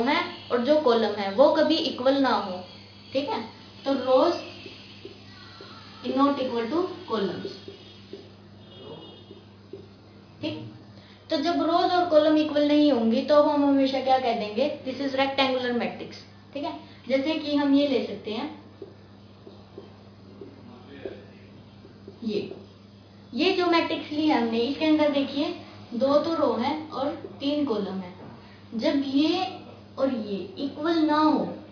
है और जो कॉलम है वो कभी इक्वल ना हो ठीक है तो rows not equal to columns ठीक तो जब रोज और कॉलम इक्वल नहीं होंगी तो हम हमेशा क्या कह देंगे दिस इज रेक्टेंगुलर मैट्रिक्स ठीक है जैसे कि हम ये ले सकते हैं ये ये जो मैट्रिक्स ली हमने इसके अंदर देखिए दो तो रो है और तीन कॉलम है जब ये और ये इक्वल ना हो